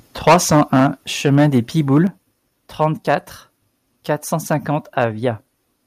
trois cent un chemin des Pibouls, trente-quatre, quatre cent cinquante à Vias